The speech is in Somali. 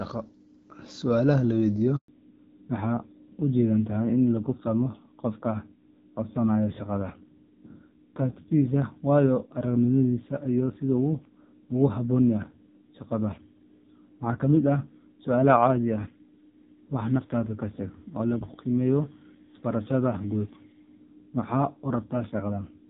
shaqo, su’aalaha la weydiiyo waxay ujeedadoodu tahay in lagu fahmo qofka codsanaya shaqada, kartidiisa, waayo-aragnimadiisa, iyo sida uu ugu habboon yahay booska banaan. Waxaa ka mid ah su’aalo caadi ah sida: “Wax naftaada ka sheeg” oo lagu qiimeeyo isbarashadaada guud, “Maxaad u rabtaa shaqadan?”